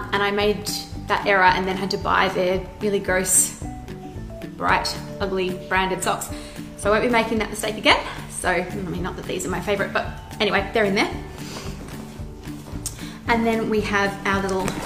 and I made that error and then had to buy their really gross, bright, ugly branded socks. So I won't be making that mistake again. So, I mean, not that these are my favorite, but anyway, they're in there. And then we have our little